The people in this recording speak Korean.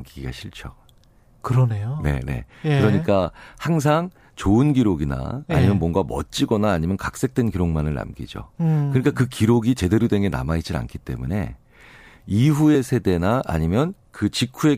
남기기가 싫죠. 그러네요. 네, 네. 예. 그러니까 항상 좋은 기록이나 예. 아니면 뭔가 멋지거나 아니면 각색된 기록만을 남기죠. 음. 그러니까 그 기록이 제대로 된 게 남아있질 않기 때문에 이후의 세대나 아니면 그 직후에